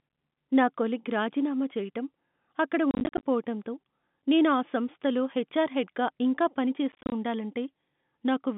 నా కొలీగ్ రాజీనామా చెయ్యటం, అక్కడ ఉండకపోవటంతో, నేను ఆ సంస్థలో హెచ్ఆర్ హెడ్గా ఇంకా పనిచేస్తూ ఉండాలంటే, నాకు